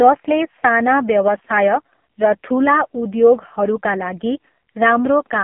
जसले साना व्यवसाय र ठुला उद्योगहरूका लागि राम्रो